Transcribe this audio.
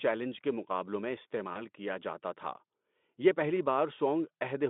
challenge کے مقابلوں میں استعمال کیا جاتا تھا، یہ پہلی بار سونگ عہد